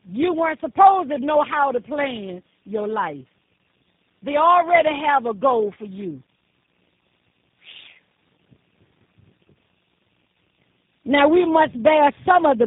You weren't supposed to know how to plan your life. They already have a goal for you. Now we must bear some of the